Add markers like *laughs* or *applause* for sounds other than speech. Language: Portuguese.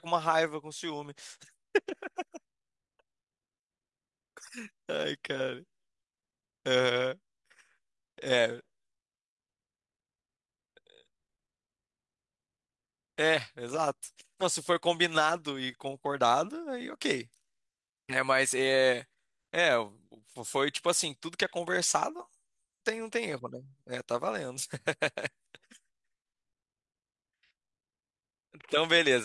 com uma raiva, com ciúme. Ai, cara. Aham. É, é, exato. Não, se for combinado e concordado, aí ok. É, mas é, é, o- foi tipo assim, tudo que é conversado, tem, não tem erro, né? É, tá valendo. *laughs* Então, beleza.